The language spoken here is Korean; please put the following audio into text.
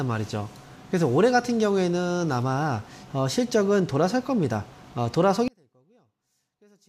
말이죠. 그래서 올해 같은 경우에는 아마 어, 실적은 돌아설 겁니다. 어, 돌아서게 될 거고요. 그래서